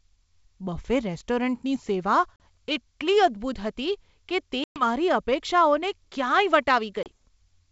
Buffet રેસ્ટોરન્ટની સેવા એટલી અદ્ભુત હતી કે તે મારી અપેક્ષાઓને ક્યાંય વટાવી ગઈ!